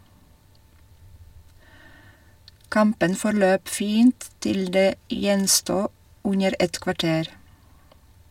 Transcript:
Kampen forløp fint til det gjensto under et kvarter.